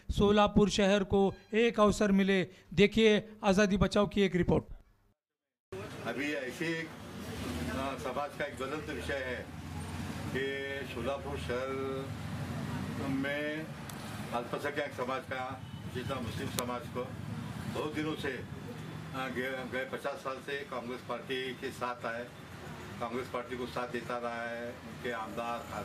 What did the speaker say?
सोलापुर शहर को एक अवसर मिले देखिए आज़ादी बचाओ की एक रिपोर्ट अभी ऐसे समाज का एक ज्वलंत विषय है कि सोलापुर शहर में अल्पसंख्यक समाज का जितना मुस्लिम समाज को बहुत दिनों से गए पचास साल से कांग्रेस पार्टी के साथ आए कांग्रेस पार्टी को साथ देता रहा है उनके आमदार